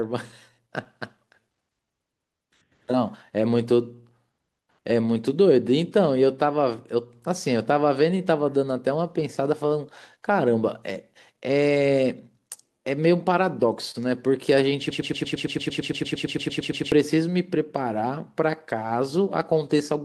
Não, é muito, é muito doido. Então, e eu tava, eu, assim, eu tava vendo e tava dando até uma pensada falando, caramba, é, é, é meio um paradoxo, né? Porque a gente preciso me preparar para caso aconteça